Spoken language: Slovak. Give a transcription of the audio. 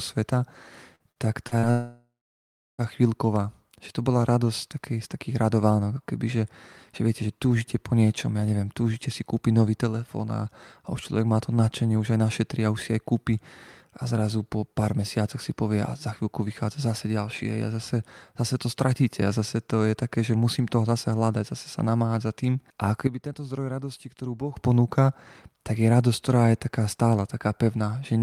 sveta, tak tá radosť chvíľková. Že to bola radosť také, z takých radovánok, keby, že, že viete, že túžite po niečom, ja neviem, túžite si kúpiť nový telefón a, a už človek má to nadšenie, už aj našetri a už si aj kúpi a zrazu po pár mesiacoch si povie a za chvíľku vychádza zase ďalší a ja zase, zase to stratíte a zase to je také, že musím toho zase hľadať, zase sa namáhať za tým. A keby tento zdroj radosti, ktorú Boh ponúka, tak je radosť, ktorá je taká stála, taká pevná, že